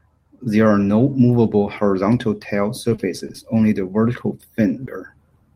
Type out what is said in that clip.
There are no moveable horizontal tail surfaces, only the vertical fin rudder.